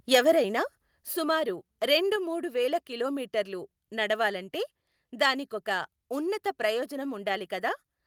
ఎవరైనా సుమారు రెండు మూడు వేల కిలోమీటర్లు నడవాలంటే దానికొక ఉన్నత ప్రయోజనం ఉండాలి కదా,